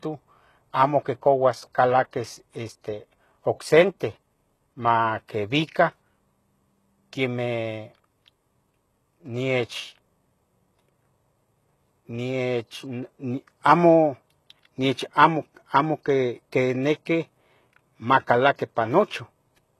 amo quicauas calaquis este ocsente ma quibica queme niech, niech ni ni, amo quiniqui macalaqui pan nochu